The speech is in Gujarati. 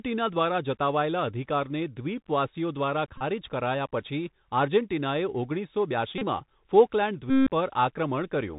દ્વારા જતાવાયેલા અધિકારને દ્વીપવાસીઓ દ્વારા ખારિજ કરાયા પછી આર્જેન્ટીના એ ઓગણીસો બ્યાશીમાં ફૉકલેંડ પર આક્રમણ કર્યું.